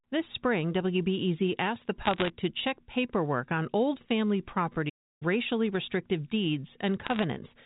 This spring, WBEZ asked the public to check paperwork on old family properties racially restrictive deeds and covenants.